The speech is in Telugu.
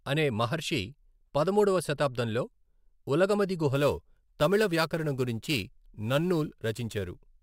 అనే మహర్షి పదమూడవ శతాబ్దంలో ఉలగమది గుహలో తమిళ వ్యాకరణం గురించి నన్నూల్ రచించారు.